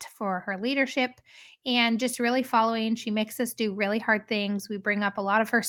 for her leadership and just really following. She makes us do really hard things. We bring up a lot of her